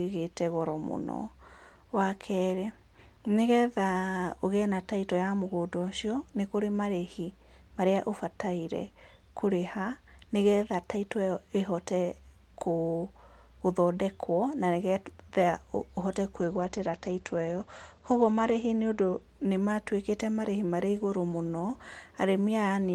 nĩgĩte goro mũno, wa kerĩ nĩgetha ũgĩe na taitũ ya mũgũnda ũcio nĩ kũrĩ marĩhi marĩa ũbataire kũrĩha nĩgetha taitũ ĩhote gũthondekwo na nĩgetha ũhote kwĩgatĩta taitũ ĩyo, kwoguo marĩhi nĩ ũndũ nĩ matuĩkĩte marĩhi marĩ igũrũ mũno, arĩmi aya